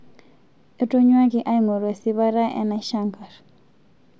Etonyuaaki aing'oru esipata einashankarr